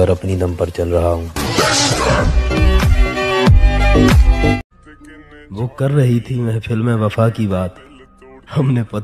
अपनी दम पर चल रहा हूँ वो कर रही थी महफिल में वफा की बात हमने